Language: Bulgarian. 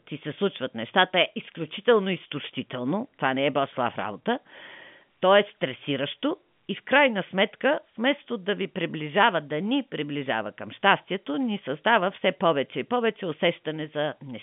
ти се случват нещата е изключително изтощително. Това не е бошлав работа. То е стресиращо и в крайна сметка, вместо да ви приближава, да ни приближава към щастието, ни създава все повече и повече усещане за